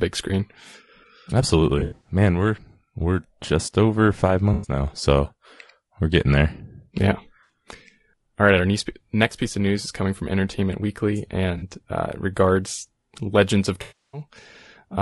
big screen Absolutely, man. We're we're just over five months now, so we're getting there. Yeah. All right. Our next piece of news is coming from Entertainment Weekly and uh, regards Legends of